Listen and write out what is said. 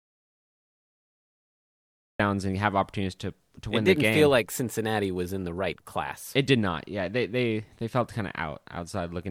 touchdowns and have opportunities to to win the game. It didn't feel like Cincinnati was in the right class. It did not. Yeah, they they they felt kind of out outside looking